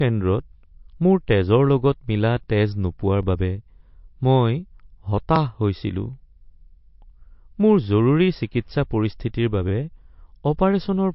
কেন্দ্ৰত মোৰ তেজৰ লগত মিলা তেজ নোপোৱাৰ বাবে মই হতাশ হৈছিলো। মোৰ জৰুৰী চিকিৎসা পৰিস্থিতিৰ বাবে অপাৰেশ্যনৰ